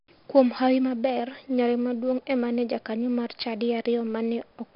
Kuom hawi maber, nyare maduong' ema ne jakanyo mar chadi ariyo mane